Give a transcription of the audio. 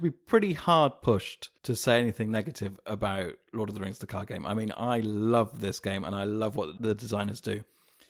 be pretty hard pushed to say anything negative about Lord of the Rings: The Card Game. I mean, I love this game and I love what the designers do,